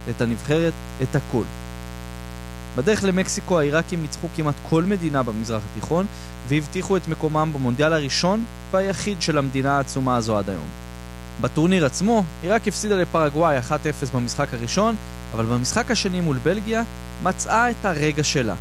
את הנבחרת, את הכל. בדרך למקסיקו העיראקים ניצחו כמעט כל מדינה במזרח התיכון, והבטיחו את מקומם במונדיאל הראשון והיחיד של המדינה העצומה הזו עד היום. בטורניר עצמו, עיראק הפסידה לפרגוואי 1-0 במשחק הראשון, אבל במשחק השני מול בלגיה, מצאה את הרגע שלה.